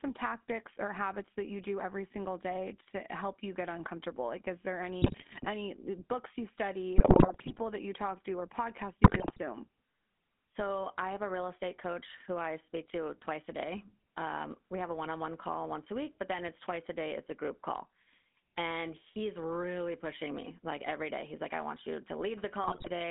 some tactics or habits that you do every single day to help you get uncomfortable? Like is there any any books you study or people that you talk to or podcasts you consume? So I have a real estate coach who I speak to twice a day. Um, we have a one-on-one call once a week, but then it's twice a day, it's a group call. And he's really pushing me like every day. He's like, I want you to lead the call today.